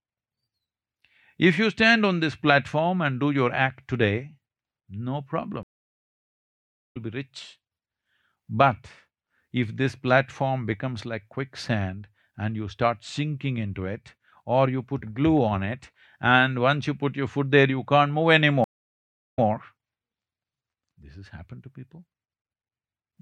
If you stand on this platform and do your act today, no problem, be rich. But if this platform becomes like quicksand and you start sinking into it, or you put glue on it, and once you put your foot there, you can't move anymore, this has happened to people.